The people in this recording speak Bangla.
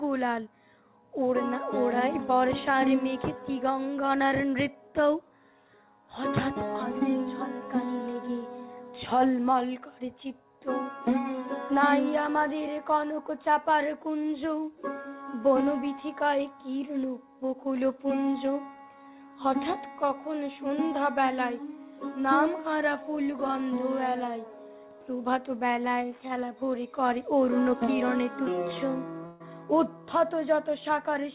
গুলাল ওড়না ওড়ায় বর্ষার মেঘে তিগঙ্গনার নৃত্য হঠাৎ আলোর ঝলকানি লেগে ঝলমল করে চিত্ত নাই আমাদের কনক চাপার কুঞ্জ বনবিথিকায় কীর্ণ বকুল পুঞ্জ হঠাৎ কখন সন্ধ্যা বেলায় নাম হারা ফুল গন্ধ এলায় প্রভাত বেলায় খেলা ভরে করে অরুণ কিরণে তুচ্ছ উত্থত যত সাকারে